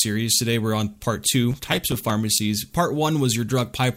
series. Today we're on part two types of pharmacies. Part one was your drug